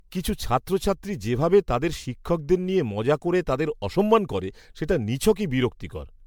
কিছু ছাত্রছাত্রী যেভাবে তাদের শিক্ষকদের নিয়ে মজা করে তাদের অসম্মান করে, সেটা নিছকই বিরক্তিকর।